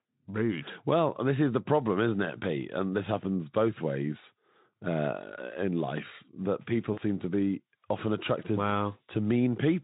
rude. Well, this is the problem, isn't it, Pete? And this happens both ways uh, in life that people seem to be often attracted wow. to mean people.